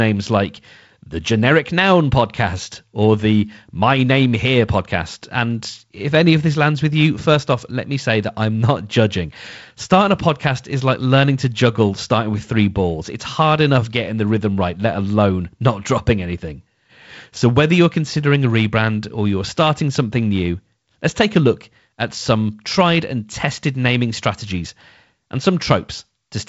names like the Generic Noun podcast or the My Name Here podcast. And if any of this lands with you, first off, let me say that I'm not judging. Starting a podcast is like learning to juggle starting with three balls. It's hard enough getting the rhythm right, let alone not dropping anything. So, whether you're considering a rebrand or you're starting something new, let's take a look at some tried and tested naming strategies and some tropes to steer